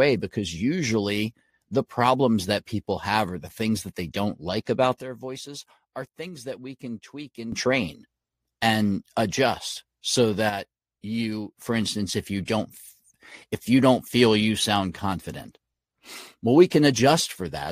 way because usually the problems that people have or the things that they don't like about their voices are things that we can tweak and train and adjust so that you, for instance, if you don't if you don't feel you sound confident. Well, we can adjust for that